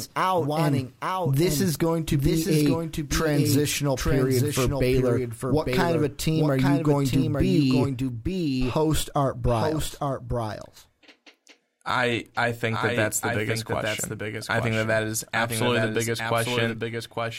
wanting out, and this is going to be a transitional period for Baylor. What kind of a team are you going to be post Art Briles? I I think that that's the biggest question. I think that that is absolutely the biggest question.